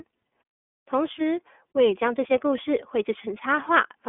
》。同时，我也将这些故事绘制成插画，